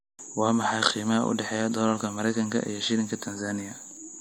Waa maxay qiimaha u dhexeeya dollarka Maraykanka iyo shilinka Tansaaniya?